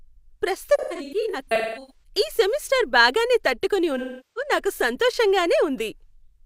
ప్రస్తుతానికి నా కడుపు, ఈ సెమిస్టర్ బాగానే తట్టుకుని నాకు సంతోషంగానే ఉంది.